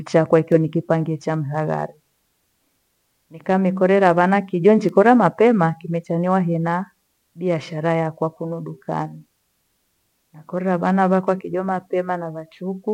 chakwa ikyo nikipangie chamthaghari. Nikamikorera vana kijo njikora mapema kimechaniwa hina biashara yakwa kunu dukani. Nakora vana vakwa kijo mapema na vachuku